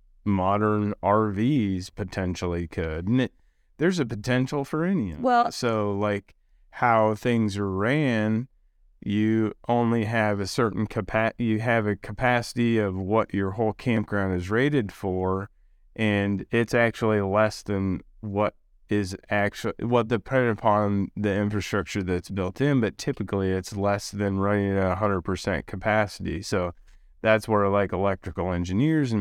modern RVs potentially could and it, there's a potential for any of well so like how things are ran, you only have a certain capacity, you have a capacity of what your whole campground is rated for, and it's actually less than what is actually what well, upon the infrastructure that's built in, but typically it's less than running at 100% capacity. So that's where like electrical engineers and